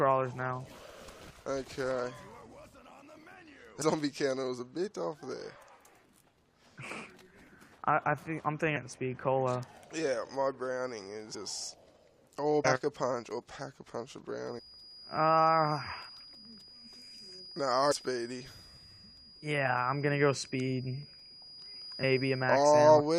crawlers now. Okay. zombie counter was a bit off there. I, I think I'm thinking getting speed cola. Yeah, my Browning is just or pack a punch or pack a punch for Browning. Ah. Uh, no, I Speedy. Yeah, I'm gonna go speed. And maybe a max. Oh, ammo.